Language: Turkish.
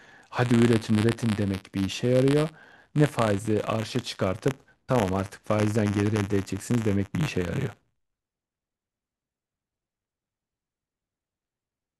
hadi üretin üretin demek bir işe yarıyor. Ne faizi arşa çıkartıp tamam artık faizden gelir elde edeceksiniz demek bir işe yarıyor.